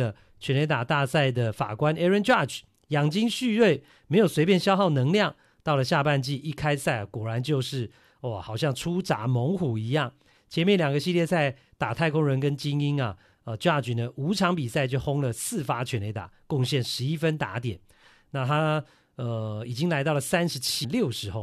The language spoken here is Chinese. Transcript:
了全垒打大赛的法官 Aaron Judge，养精蓄锐，没有随便消耗能量。到了下半季一开赛，果然就是哇，好像出闸猛虎一样。前面两个系列赛打太空人跟精英啊，呃，Judge 呢五场比赛就轰了四发全垒打，贡献十一分打点。那他呃已经来到了三十七六十轰。